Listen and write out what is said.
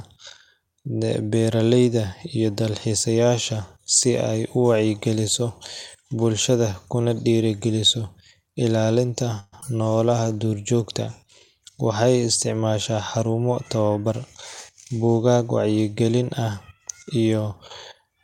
beeraleyda, iyo dalxiisayaasha si ay u wacyi-geliso bulshada kuna dhiirrigeliso ilaalinta noolaha duurjoogta. Waxay isticmaashaa xarumo tababar, buugaag wacyigelin ah, iyo